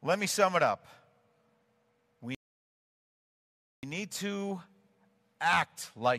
Let me sum it up. We need to act like